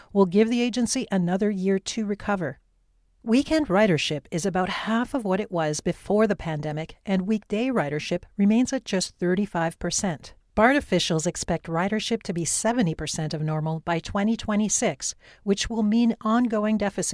will give the agency another year to recover. Weekend ridership is about half of what it was before the pandemic, and weekday ridership remains at just 35 percent. BART officials expect ridership to be 70% of normal by 2026, which will mean ongoing deficits